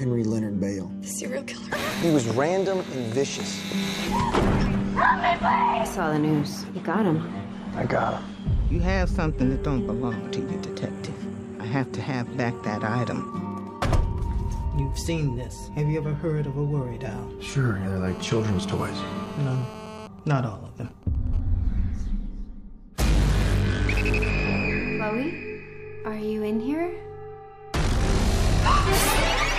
Henry Leonard Bale? The serial killer. He was random and vicious. Help me, please! I saw the news. You got him. I got him. You have something that don't belong to you, detective. I have to have back that item. You've seen this. Have you ever heard of a worry doll? Sure, they're like children's toys. No, not all of them. Chloe, are you in here?